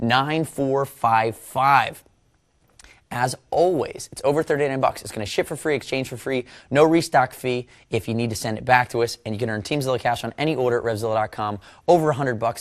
877-792-9455. As always, it's over 39 bucks. It's going to ship for free, exchange for free, no restock fee if you need to send it back to us, and you can earn Teamzilla cash on any order at RevZilla.com, over 100 bucks